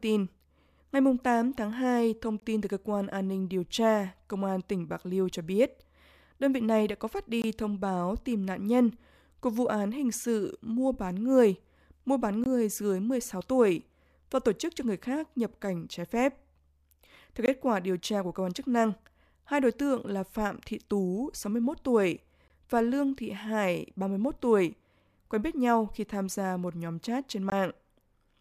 tin, ngày 8 tháng 2, thông tin từ cơ quan an ninh điều tra Công an tỉnh Bạc Liêu cho biết, đơn vị này đã có phát đi thông báo tìm nạn nhân của vụ án hình sự mua bán người, mua bán người dưới 16 tuổi và tổ chức cho người khác nhập cảnh trái phép. Theo kết quả điều tra của cơ quan chức năng, hai đối tượng là Phạm Thị Tú, 61 tuổi, và Lương Thị Hải, 31 tuổi, quen biết nhau khi tham gia một nhóm chat trên mạng.